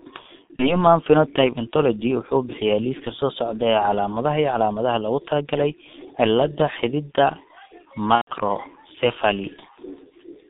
Human Phenotype Ontology wuxuu bixiyaa liiska soo socda ee calaamadaha iyo calaamadaha loogu talagalay cilladda xididdada makrocephaly.